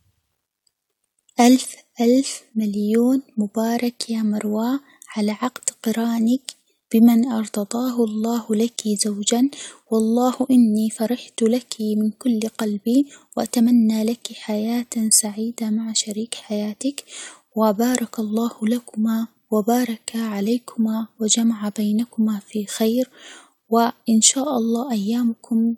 ألف ألف مليون، مبارك يا مروة على عقد قرانك بمن ارتضاه الله لك زوجًا، والله إني فرحت لك من كل قلبي، وأتمنى لك حياةً سعيدة مع شريك حياتك، و بارك الله لكما وبارك عليكما وجمع بينكما في خير، وإن شاء الله أيامكم